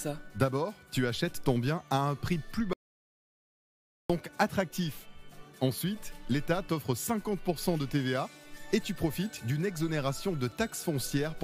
ça D'abord, tu achètes ton bien à un prix plus bas donc attractif. Ensuite, l'État t'offre 50% de TVA et tu profites d'une exonération de taxes foncières